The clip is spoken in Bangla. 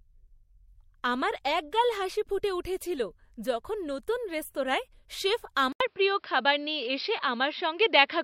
আমার এক গাল হাসি ফুটে উঠেছিল যখন নতুন রেস্তোরাঁর শেফ আমার প্রিয় খাবার নিয়ে এসে আমার সঙ্গে দেখা